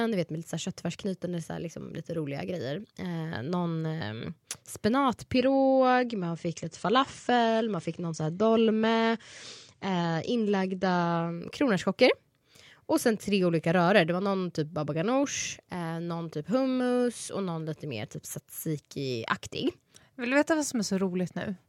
du vet med lite så här köttfärsknyten eller så här, liksom, lite roliga grejer. Eh, någon eh, spenatpirog, man fick lite falafel, man fick någon sån här dolme, eh, inlagda kronärtskockor. Och sen tre olika röror. Det var någon typ baba ganoush, eh, någon typ hummus och någon lite mer typ tzatziki-aktig. Vill du veta vad som är så roligt nu?